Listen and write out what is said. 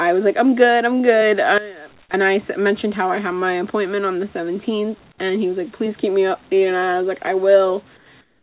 I was like, I'm good, I'm good. I, uh, and I mentioned how I have my appointment on the 17th and he was like, please keep me updated. And I was like, I will.